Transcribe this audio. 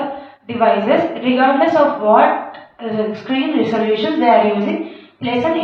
devices regardless of what uh, screen resolutions they are using plays an